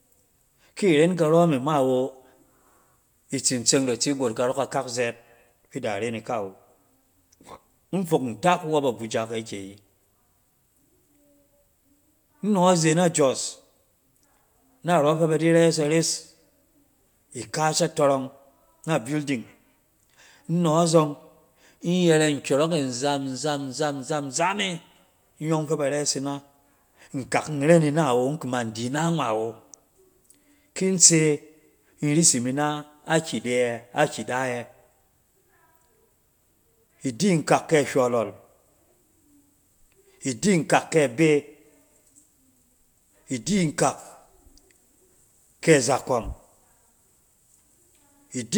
ki ren karɔ me ma wɔ, itsin tsengida tsi got karɔ kakak zɛɛt fi da iren ika awo. in fok nta kuwɔp abuja kɛ akyɛ yi. Inɔɔ ze na jos, narɔ fɛ ba di rɛs ares ikaas atɔrɔng na building, inɔɔ zɔng, in yɛrɛ nkyɔrɔk nzam-nzam-nzam-nzam-zam e in yɔng fɛ ba rɛs ina. Nkak nren ina wo, in kuman di ina ngma awo. kin tse in risim ina akyi de yɛ? Akyi da yɛ? Idi nkak ke hywolol, idi nkak kɛ abe, idi nkak kɛ azɛkɔm, idi nkak kɛ abe, idi nkak kɔ azɔkɔm, idi